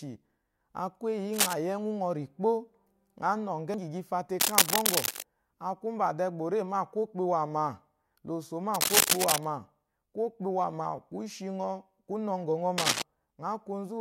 A kwɛ